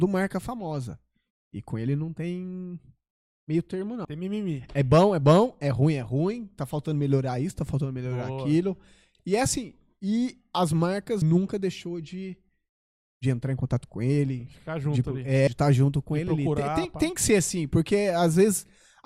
marca famosa. E com ele não tem meio termo, não. Tem mimimi. É bom, é bom, é ruim, é ruim, tá faltando melhorar isso, tá faltando melhorar Boa. aquilo. E é assim, e as marcas nunca deixou de de entrar em contato com ele. Ficar junto de, ali. É, de estar tá junto com de ele. Procurar, tem, tem, tem, que ser assim, porque às vezes